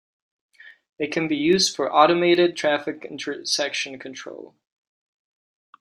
It can be used for automated traffic intersection control.